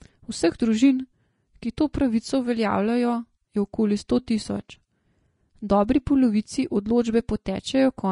Vseh družin, ki to pravico uveljavljajo, je okoli sto tisoč, dobri polovici odločbe potečejo